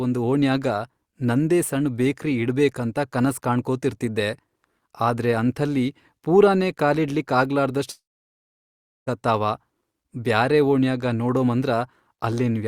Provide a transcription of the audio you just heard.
ವಂದ್ ಓಣ್ಯಾಗ ನಂದೇ ಸಣ್ ಬೇಕ್ರಿ ಇಡ್ಬೇಕಂತ ಕನಸ್ ಕಾಣ್ಕೋತಿರ್ತಿದ್ದೆ, ಆದ್ರೆ ಅಂಥಲ್ಲಿ ಪೂರಾನೇ ಕಾಲಿಡ್ಲಿಕ್ ಆಗ್ಲಾರ್ದಷ್ಟ್ ಸಿಗಲಿಕತ್ತಾವ, ಬ್ಯಾರೆ ಓಣ್ಯಾಗ ನೋಡಮಂದ್ರ ಅಲ್ಲೇನ್